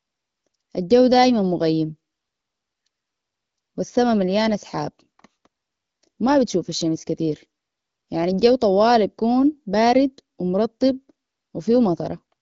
الجو دايما مغيم والسماء مليانة سحاب وما بتشوف الشمس كتير يعني الجو طوالي بكون بارد ومرطب وفيه مطره